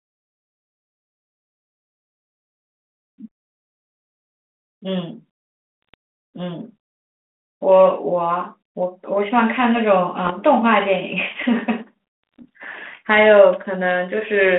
嗯嗯，我我我我喜欢看那种嗯动画电影，还有可能就是